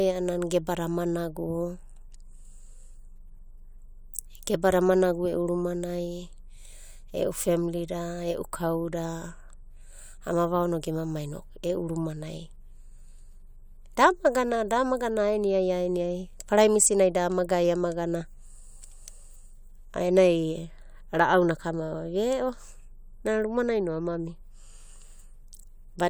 a'ana gebada ama nagu, gebada ama nagu e'u rumanai, e'u femlida, e'u kauda ama vaonoda gema mai inoku e'u rumanai. Da amaga, da amagana aenai aeniai, paraimisinai da ama gai ama gana aenai ra'auna ama vavaia. Ve'o nana rumanaino ama mia